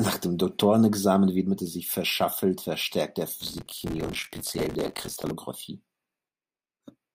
dem Doktorexamen widmete sich Verschaffelt verstärkt der Physik, Chemie und speziell der Kristallographie.